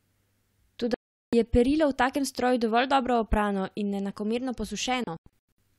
Toda je perilo v takem stroju dovolj dobro oprano in enakomerno posušeno?